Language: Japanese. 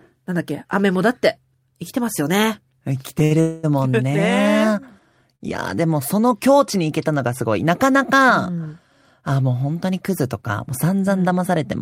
なんだっけ、雨もだって、生きてますよね。生きてるもんね。ねいやでもその境地に行けたのがすごい。なかなか、うん、あもう本当にクズとか、もう散々騙されて